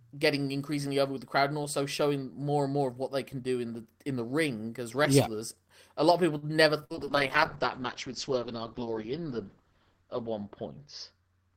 getting increasingly over with the crowd and also showing more and more of what they can do in the in the ring as wrestlers. Yeah. A lot of people never thought that they had that match with Swerve In Our Glory in them at one point.